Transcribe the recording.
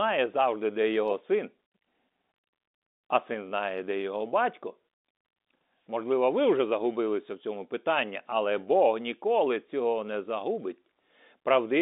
знає завжди, де його син, а син знає, де його батько. Можливо, ви вже загубилися в цьому питанні, але Бог ніколи цього не загубить. Правдива